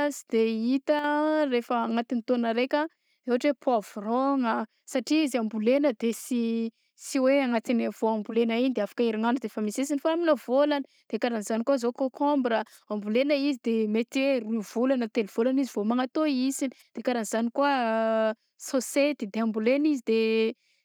tsy de hita rehefa agnatin'ny taogna raika ôhatra hoe pôavrgna satria izy ambolegna de tsy sy hoe agnatin'ny vao ambolegna igny de afaka erignandro igny de efa misisisigny fa aminà vaolagna de karaha zagny koa zao kôkômbra ambolegna izy de mety hoe roy volagna telo vaolagna izy vao manantôy isany de karaha zagny koa sôsety de ambolen' izy de